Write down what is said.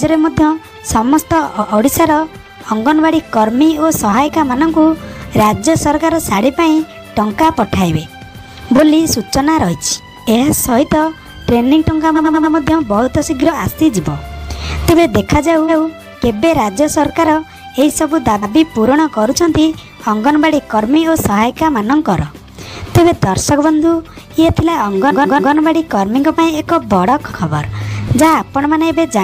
ମଧ୍ୟ ସମସ୍ତ ଓଡ଼ିଶାର ଅଙ୍ଗନବାଡ଼ି କର୍ମୀ ଓ ସହାୟିକାମାନଙ୍କୁ ରାଜ୍ୟ ସରକାର ଶାଢ଼ୀ ପାଇଁ ଟଙ୍କା ପଠାଇବେ ବୋଲି ସୂଚନା ରହିଛି ଏହା ସହିତ ଟ୍ରେନିଂ ଟଙ୍କା ମଧ୍ୟ ବହୁତ ଶୀଘ୍ର ଆସିଯିବ ତେବେ ଦେଖାଯାଉ କେବେ ରାଜ୍ୟ ସରକାର ଏହିସବୁ ଦାବି ପୂରଣ କରୁଛନ୍ତି ଅଙ୍ଗନବାଡ଼ି କର୍ମୀ ଓ ସହାୟିକାମାନଙ୍କର ତେବେ ଦର୍ଶକ ବନ୍ଧୁ ଇଏ ଥିଲା ଅଙ୍ଗନବାଡ଼ି କର୍ମୀଙ୍କ ପାଇଁ ଏକ ବଡ଼ ଖବର ଯାହା ଆପଣମାନେ ଏବେ